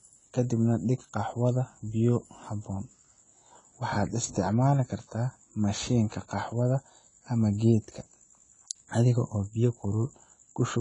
kadibna dhig qaxwaha biyo ku habboon. Waxaad isticmaali kartaa mashiinka qaxwaha ama geedka adiga oo biyaha kulul ku